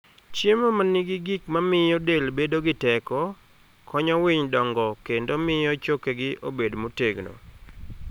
Chiemo ma nigi gik mamiyo del bedo gi teko, konyo winy dongo kendo miyo chokegi obed motegno.